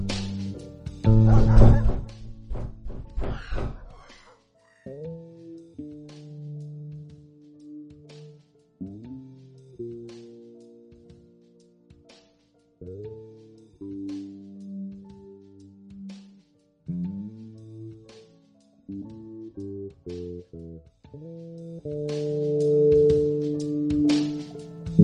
Mm-hmm.